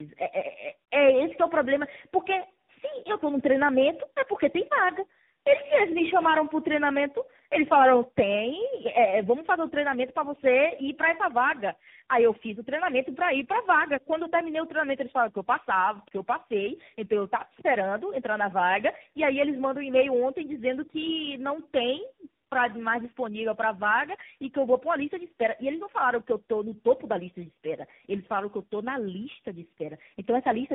É, é, é- é esse que é o problema. Porque se eu tô num treinamento, é porque tem vaga. Eles, se eles me chamaram pro treinamento, eles falaram: tem, é, é, vamos fazer o treinamento pra você ir pra essa vaga. Aí eu fiz o treinamento pra ir pra vaga. Quando eu terminei o treinamento, eles falaram que eu passava, que eu passei. Então eu tava esperando entrar na vaga. E aí eles mandam um e-mail ontem dizendo que não tem pra, mais disponível pra vaga e que eu vou pra uma lista de espera. E eles não falaram que eu tô no topo da lista de espera. Eles falaram que eu tô na lista de espera. Então essa lista